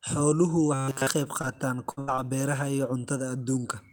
Xooluhu waxay ka qayb qaataan kobaca beeraha iyo cuntada aduunka.